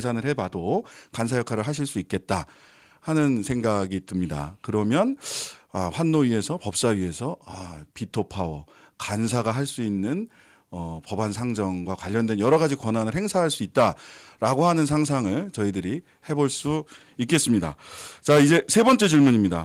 계산을 해봐도 간사 역할을 하실 수 있겠다 하는 생각이 듭니다. 그러면 아, 환노위에서 법사위에서 아, 비토 파워 간사가 할 수 있는 어, 법안 상정과 관련된 여러 가지 권한을 행사할 수 있다라고 하는 상상을 저희들이 해볼 수 있겠습니다. 자, 이제 세 번째 질문입니다.